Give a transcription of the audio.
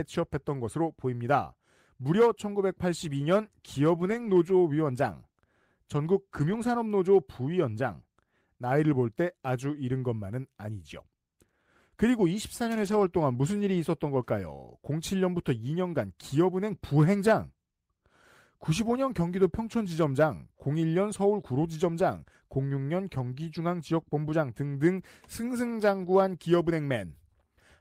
취업했던 것으로 보입니다. 무려 1982년 기업은행 노조 위원장, 전국 금융산업노조 부위원장, 나이를 볼 때 아주 이른 것만은 아니죠. 그리고 24년의 세월 동안 무슨 일이 있었던 걸까요? 07년부터 2년간 기업은행 부행장, 95년 경기도 평촌지점장, 01년 서울 구로지점장, 06년 경기중앙지역본부장 등등 승승장구한 기업은행맨.